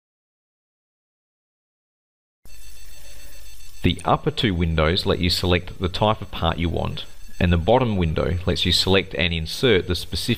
The upper two windows let you select the type of part you want, and the bottom window lets you select and insert the specific